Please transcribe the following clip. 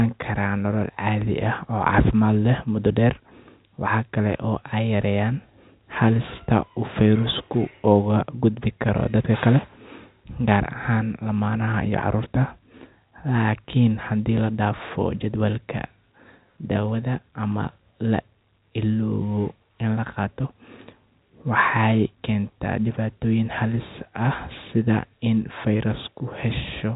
Kara nolol caadhi ah oo caafimad leh mudo deer waxaa kale oo ey yareeyan xalista u oo dadku ugagudbi karo dadka kale gaar ahaan lamanaha iyo caruurta. Lakin hadii ladaafo jadwalka daawadha ama lailoobo in kaqaato waxey kentaa dibaatoyiin halis ah sidha in u firusku hesho